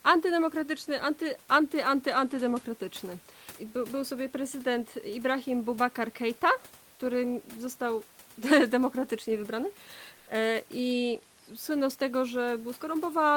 antydemokratyczny, anty, anty, anty, antydemokratyczny. By, był sobie prezydent Ibrahim Bubakar Keita, który został demokratycznie wybrany. E, I słynął z tego, że był skorumpowany.